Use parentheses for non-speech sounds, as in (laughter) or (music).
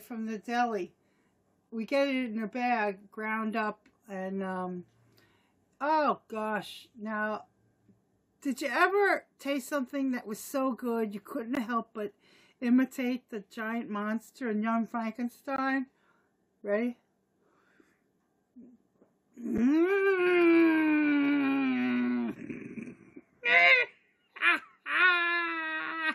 from the deli. We get it in a bag, ground up, and um, oh gosh. Now, did you ever taste something that was so good you couldn't help but imitate the giant monster in Young Frankenstein? Ready? -hmm. (laughs) Ah, ah.